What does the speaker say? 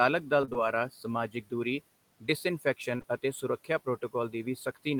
ਚਾਲਕ ਦਲ ਦੁਆਰਾ ਸਮਾਜਿਕ ਦੂਰੀ, ਡਿਸਇੰਫੈਕਸ਼ਨ ਅਤੇ ਸੁਰਖਿਆ ਪ੍ਰੋਟੋਕੋਲ ਦੀ ਵੀ ਸਖ਼ਤੀ